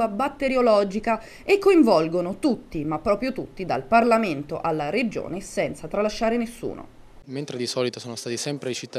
batteriologica e coinvolgono tutti, ma proprio tutti, dal Parlamento alla Regione senza tralasciare nessuno. Mentre di solito sono stati sempre i